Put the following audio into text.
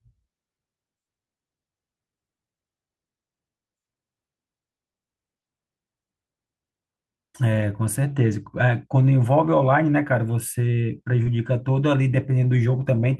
É, com certeza. É, quando envolve online, né, cara, você prejudica todo ali, dependendo do jogo também,